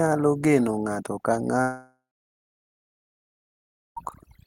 Ginyalo geno ng’ato ka ng’ato .